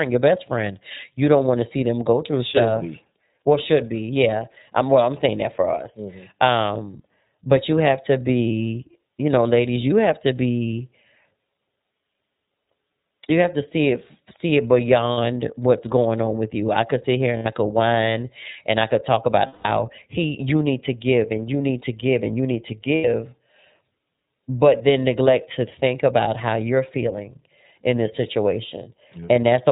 your best friend. You don't want to see them go through should stuff. Be. Well, should be, yeah. I'm well, I'm saying that for us. Mm-hmm. Um, but you have to be, you know, ladies, you have to be you have to see it see it beyond what's going on with you. I could sit here and I could whine and I could talk about how he you need to give and you need to give and you need to give but then neglect to think about how you're feeling in this situation. Yep. And that's a